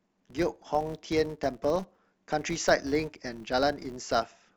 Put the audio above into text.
Giok Hong Tian Temple Countryside Link and Jalan Insaf